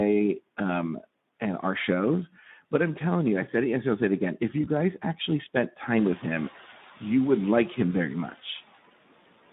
Um, and our shows. But I'm telling you, I said it yesterday, I'll say it again. If you guys actually spent time with him, you would like him very much.